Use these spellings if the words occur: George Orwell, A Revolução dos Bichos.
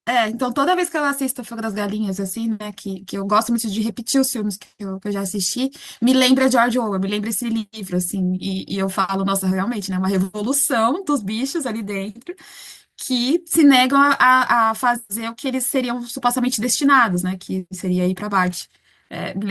É, então toda vez que eu assisto Fogo das Galinhas, assim, né, que, que eu gosto muito de repetir os filmes que eu, que eu já assisti, me lembra George Orwell, me lembra esse livro, assim, e, e eu falo, nossa, realmente, né, uma revolução dos bichos ali dentro que se negam a, a- a fazer o que eles seriam supostamente destinados, né, que seria ir para Marte. É, me